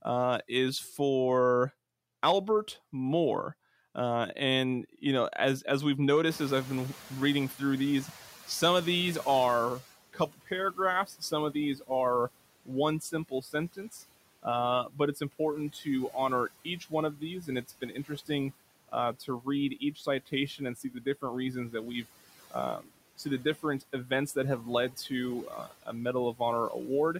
is for Albert Moore. Uh, and you know, as as we've noticed as I've been reading through these, some of these are a couple paragraphs, some of these are one simple sentence. Uh, but it's important to honor each one of these, and it's been interesting uh, to read each citation and see the different reasons that we've um, see the different events that have led to uh, a Medal of Honor award.